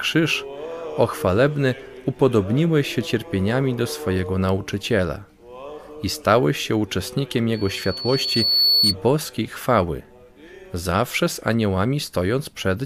krzyż, ochwalebny upodobniłeś się cierpieniami do swojego nauczyciela i stałeś się uczestnikiem jego światłości i boskiej chwały, zawsze z aniołami stojąc przed